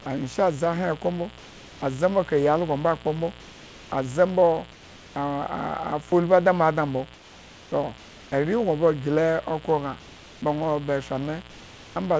anwyeshe aze hyen ekhro mbo. Aze mbo fulbidi mo adna mbo, toh ari ba nwo gile okh gña